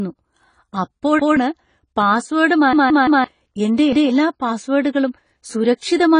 അപ്പോഴാണ് പാസ്വേഡ് മാനേജറിൽ എൻ്റെ എല്ലാ പാസ്വേഡുകളും സുരക്ഷിതമായി